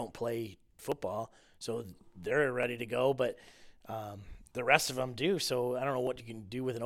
don't play football, so they're ready to go, but. Um, the rest of them do. So I don't know what you can do with an